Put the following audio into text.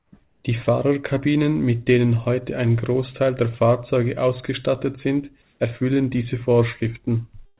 Die Fahrerkabinen, mit denen heute ein Großteil der Fahrzeuge ausgestattet sind, erfüllen diese Vorschriften.